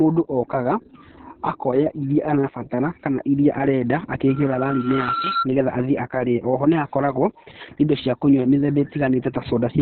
mũndũ okaga akoya iria arabatara kana iria arenda agekĩra thani yake nĩgetha athiĩ akarĩe. Oho nĩhakoragwo na indo cia kũnywa ta soda